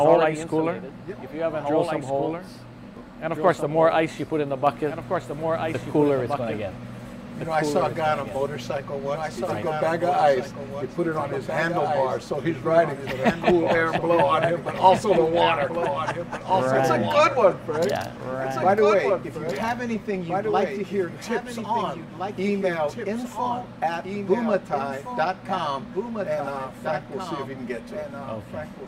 it's already insulated. Yeah, oh if you yeah. have an old ice cooler, drill some holes, and of course, the more ice you put in the bucket, the cooler it's going to get. You know, I saw a guy on a motorcycle once. He took a bag of ice, he put it on his handlebar, so he's riding, for the cool air blow on him, but also the water. right. It's a good one, Frank. Yeah. By the way, if you have anything you'd like to hear tips on, email info at bumatai.com and uh, Frank will